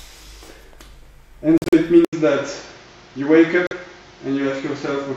And it means that you wake up and you ask yourself,